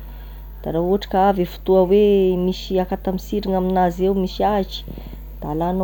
koa raha de ohatry ka avy gne fotoa hoe misy akata misiry gn'aminazy eo misy ahitra de alanao